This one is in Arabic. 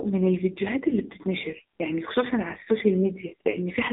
من الفيديوهات اللي بتتنشر يعني خصوصا على السوشيال ميديا لأن في حاجات